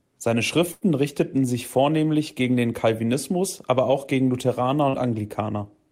Seine Schriften richteten sich vornehmlich gegen den Calvinismus, aber auch gegen Lutheraner und Anglikaner.